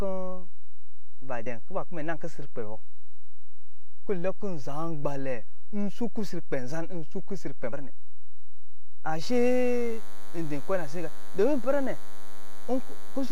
kɔ ba jɛn kɔ imɛ can kusrukpɛ bɔ kɔ nlɛ kɔ nza malɛ nso kusrukpɛ npɛrɛ nɛ nlɛ kɔ nza nmalɛ mɛ nso kusrukpɛ npɛrɛ nɛ ashe ndɔ kure nsi domi npɛrɛ nɛ kusru